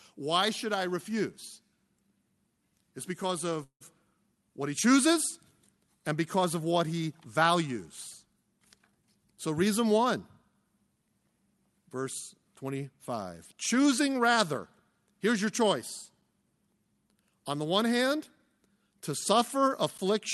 Why should I refuse? It's because of what he chooses and because of what he values. So, reason one, verse 25 choosing rather, here's your choice. On the one hand, to suffer affliction